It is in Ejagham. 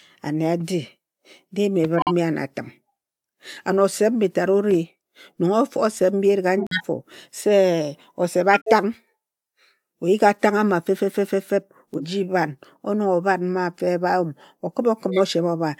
anne adi. Na eyim ebhre mbi anatim. And oseb mbi tat ori. Nong ofu oseb mbi erig aji afo se oseb atang. Oyighi atang ama fe fe feb oji bhan, onog obhan mma fe eb ayum, okhibha okhim oseb obha,